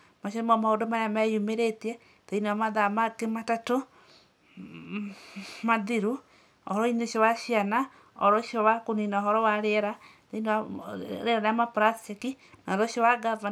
Macio nĩmo maũndũ marĩa meyumĩrĩtie thĩinĩ wa mathaa matatũ, mathiru, ũhoro-inĩ ũcio wa ciana, ũhoro ũcio wa kũnina ũhoro wa rĩera thĩinĩ wa rĩera rĩa plastic i, ũhoro ũcio wa governor